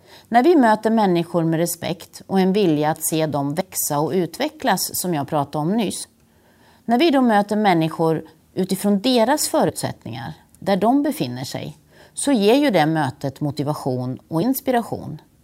När vi möter människor med respekt och en vilja att se dem växa och utvecklas, som jag pratade om nyss. När vi då möter människor utifrån deras förutsättningar, där de befinner sig, så ger ju det mötet motivation och inspiration.